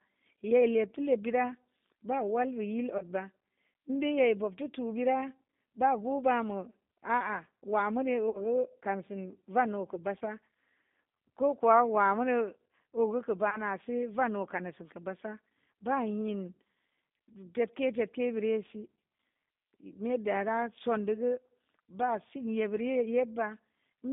yelle tu yel bira ba wal be’ yel də bo'ot ba ən be'a bob tutu bira ba guba mu a'a wa mune’ kə gə kan sinŋ vamu gə basa ko kuwa wa mureu o gə kuo bana si varu kəna senkə basa ba yen pe'tke’ pe'ke’ bure’ si me'd da rqa son du gə ba siŋə ye buri yebba